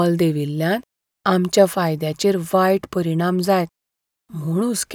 देंविल्ल्यान आमच्या फायद्याचेर वायट परिणाम जायत म्हूण हुसकेतां